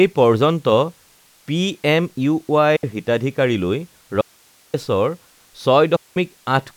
এই পৰ্যন্ত পিএমইউৱাই ৰ হিতাধিকাৰীলৈ গেছৰ ৬.৮কোটি